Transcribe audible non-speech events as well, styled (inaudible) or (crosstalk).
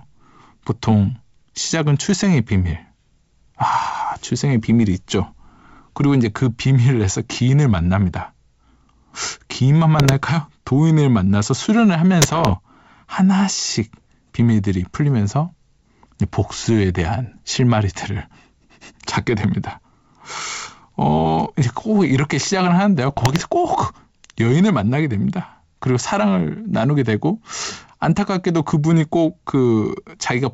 보통 시작은 출생의 비밀. 아, 출생의 비밀이 있죠. 그리고 이제 그 비밀을 해서 기인을 만납니다. 기인만 만날까요? 도인을 만나서 수련을 하면서 하나씩 비밀들이 풀리면서 복수에 대한 실마리들을 (laughs) 찾게 됩니다. 어, 이제 꼭 이렇게 시작을 하는데요. 거기서 꼭 여인을 만나게 됩니다. 그리고 사랑을 나누게 되고 안타깝게도 그분이 꼭 그 자기가